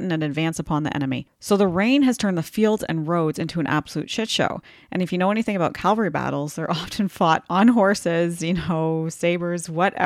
and advance upon the enemy. So, the rain has turned the fields and roads into an absolute shit show. And if you know anything about cavalry battles, they're often fought on horses, you know, sabers, whatever.